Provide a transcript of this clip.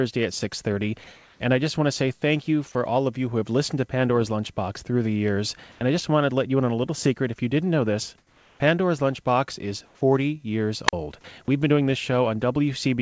Thursday at 6:30, and I just want to say thank you for all of you who have listened to Pandora's Lunchbox through the years. And I just wanted to let you in on a little secret if you didn't know this. Pandora's Lunchbox is 40 years old. We've been doing this show on WCBN